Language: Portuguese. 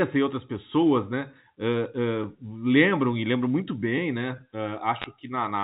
e outras pessoas, né, uh, uh, lembram e lembram muito bem, né? acho que na,